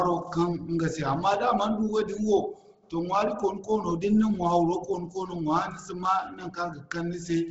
ga kaŋ iŋga se amma da a mana du wadin wo toh ɲwaari koonu-koono, hawro koonu-koono ŋwaa ni si ma naŋkaŋ a ga kaŋ ni se.